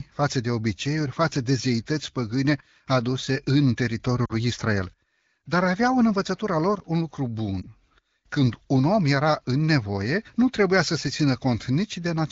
față de obiceiuri, față de zeități păgâne aduse în teritoriul lui Israel. Dar aveau în învățătura lor un lucru bun. Când un om era în nevoie, nu trebuia să se țină cont nici de